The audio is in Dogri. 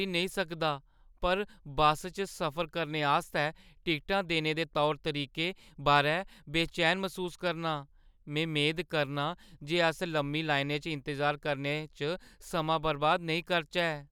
नेईं सकदा पर बस्स च सफर करने आस्तै टिकटां देने दे तौर-तरीके बारै बेचैनी मसूस करनां; में मेद करनां जे अस लम्मी लाइनें च इंतजार करने च समां बर्बाद नेईं करचै।